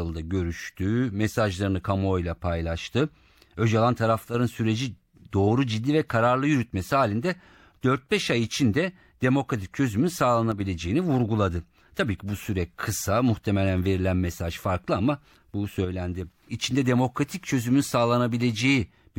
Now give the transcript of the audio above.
görüştü. Mesajlarını kamuoyuyla paylaştı. Öcalan tarafların süreci doğru ciddi ve kararlı yürütmesi halinde 4-5 ay içinde demokratik çözümün sağlanabileceğini vurguladı. Tabii ki bu süre kısa muhtemelen verilen mesaj farklı ama bu söylendi. İçinde demokratik çözümün sağlanabileceği